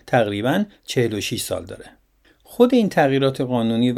تقریبا 46 سال داره. خود این تغییرات قانونی و